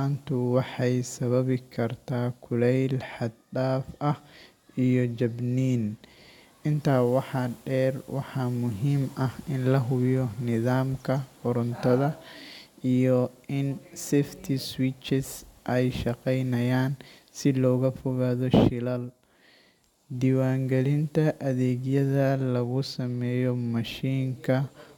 la’aantu waxay sababi kartaa kulayl xad dhaaf ah iyo jabniin. Intaa waxaa dheer, waxaa muhiim ah in la hubiyo nidaamka korontada iyo in safety switches ay shaqeynayaan si looga fogaado shilal. Diiwaan galinta adeegyada lagu sameeyo mashiinka